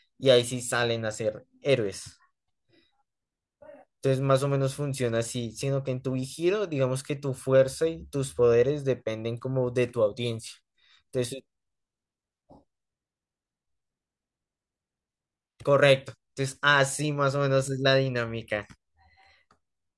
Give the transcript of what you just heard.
y ahí sí salen a ser héroes. Entonces, más o menos funciona así, sino que en tu giro digamos que tu fuerza y tus poderes dependen como de tu audiencia. Entonces, correcto. Entonces, así más o menos es la dinámica.